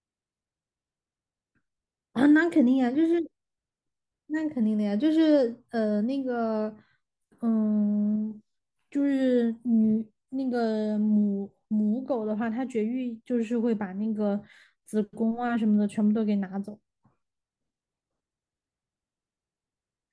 啊，那肯定呀，就是那肯定的呀，就是呃那个，嗯，就是女那个母母狗的话，它绝育就是会把那个子宫啊什么的全部都给拿走。